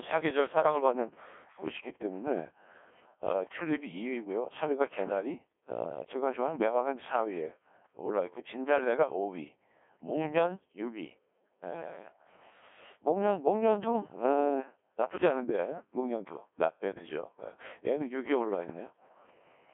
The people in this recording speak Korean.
사계절 사랑을 받는 꽃이기 때문에 어, 튤립이 2위고요. 3위가 개나리, 어, 제가 좋아하는 매화가 4위에 올라 있고 진달래가 5위, 목련 6위. 예. 목련 목련도 예. 나쁘지 않은데 목련도 낫배드죠. 얘네가 6에 올라있네요.